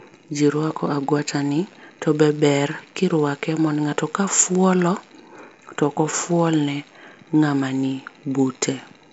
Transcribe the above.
ji rwako agwata ni to be ber ki irwake mondo ng'ato ka fuolo to ok ofuolne ng'ama ni bute.